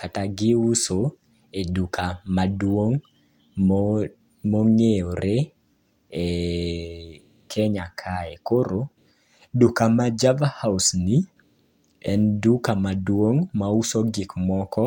kata giuso e duka maduong' mong'e yore e Kenya kae. Koro duka ma Java House ni en duka maduong' mauso gik moko